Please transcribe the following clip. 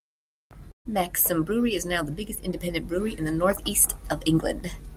Maxim Brewery is now the biggest independent brewery in the North East of England.